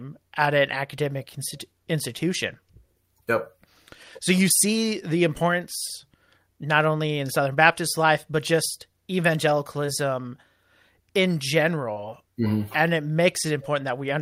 at an academic institu- institution. Yep. So you see the importance not only in Southern Baptist life, but just evangelicalism in general. Mm-hmm. And it makes it important that we